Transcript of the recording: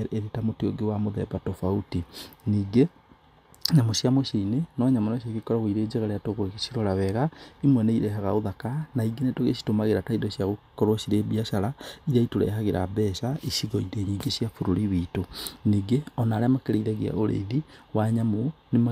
ĩmere ta mũtĩ ũngĩ wa mũthemba tofauti. Ningĩ nyamũ cia mũciĩ-inĩ no nyamũ nacio igĩkoragwo irĩ njega rĩrĩa tũgũcirora wega. Imwe nĩ irehaga ũthaka na ingĩ nĩ tũgĩcitũmagĩra ta indo ciagũgĩkorwo cirĩ biacara irĩa itũrehagĩra mbeca icigo-inĩ nyingĩ cia bũrũri witũ. Ningĩ ona makĩrĩithagia ũrĩithi wa nyamũ nĩ